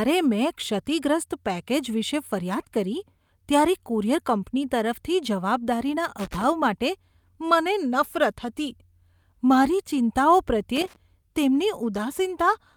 મેં ક્ષતિગ્રસ્ત પેકેજ વિશે ફરિયાદ કરી ત્યારે કુરિયર કંપની તરફથી જવાબદારીના અભાવ માટે મને નફરત હતી. મારી ચિંતાઓ પ્રત્યે તેમની ઉદાસીનતા